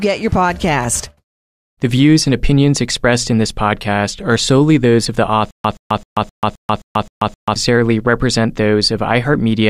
get your podcast. The views and opinions expressed in this podcast are solely those of the authors necessarily represent those of iHeartMedia,